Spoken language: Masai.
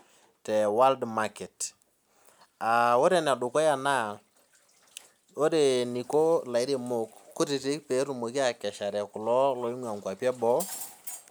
te world market ore enedukuya na ore eniko lairemok kutitik petumoki atekesishore nkwapi eboo